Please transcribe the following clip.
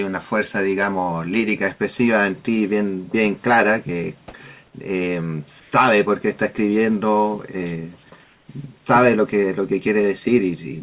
una fuerza, digamos, lírica expresiva en ti bien, bien clara que eh, sabe por qué está escribiendo, eh, sabe lo que, lo que quiere decir y,